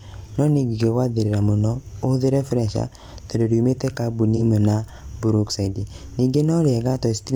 no niĩ nĩngegwathĩrĩra mũno ũhuthĩre Fresha tondu riumĩte kambũni ĩmwe na Brookside ningĩ no rĩega otherwise